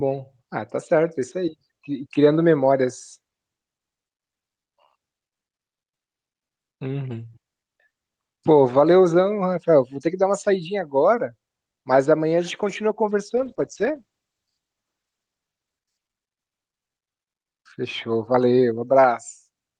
bom. Ah, tá certo, é isso aí. Cri- Criando memórias. Uhum. Pô, valeuzão, Rafael. Vou ter que dar uma saidinha agora, mas amanhã a gente continua conversando, pode ser? Fechou, valeu, abraço.